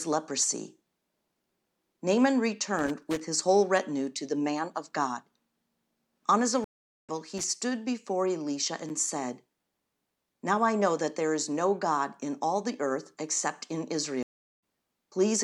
leprosy. Naaman returned with his whole retinue to the man of God. On his arrival, he stood before Elisha and said, Now I know that there is no God in all the earth except in Israel. Please